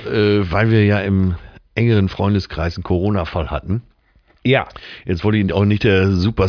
äh, weil wir ja im engeren Freundeskreis einen Corona-Fall hatten. Ja. Jetzt wollte ich auch nicht der